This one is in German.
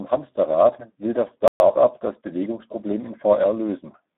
Hamsterrad, will das Startup das Bewegungsproblem in VR lösen.